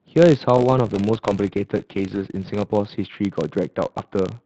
here is how one of the most complicated cases in Singapore's history got dragged out